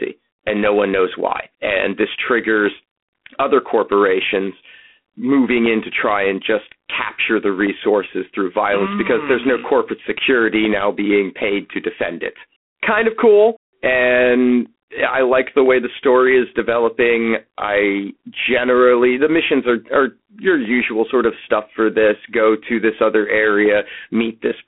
and no one knows why. And this triggers other corporations moving in to try and just capture the resources through violence mm. because there's no mm. corporate security now being paid to defend it. Kind of cool. And I like the way the story is developing. I generally the missions are are your usual sort of stuff for this. Go to this other area, meet this